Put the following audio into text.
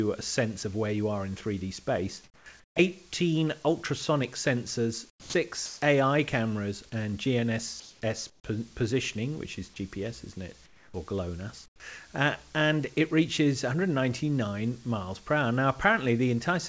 a sense of where you are in 3d space 18 ultrasonic sensors, 6 AI cameras, and GNSS GPS positioning, which is GPS, isn't it, or GLONASS, uh, and it reaches 199 miles per hour. Now, apparently, the entire